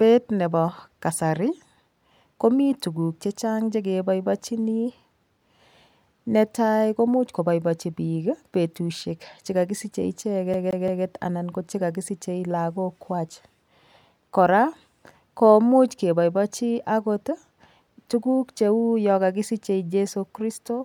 sopet nepo kasari komii tuguk chechang' chekepaipaichini netai komuch kopaipaichi piik petusiek chekagisiche icheket anan ko chekagisiche lagok kwach, koraa komuch kepoipoichi akot tuguk cheu yo kakagisiche Jeso christo